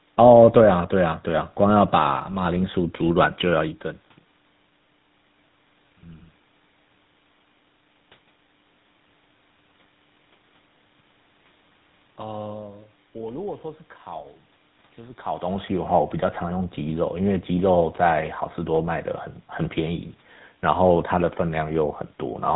哦，对啊，对啊，对啊，光要把马铃薯煮软就要一阵子。嗯，呃，我如果说是烤，就是烤东西的话，我比较常用鸡肉，因为鸡肉在好市多卖的很很便宜，然后它的分量又很多，然